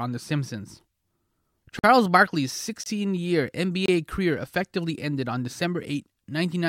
on The Simpsons. Charles Barkley's 16 year NBA career effectively ended on December 8,